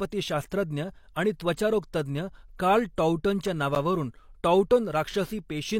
वनस्पतीशास्त्रज्ञ आणि त्वचारोग तज्ज्ञ कार्ल टॉउटनच्या नावावरून टॉउटन राक्षसी पेशींना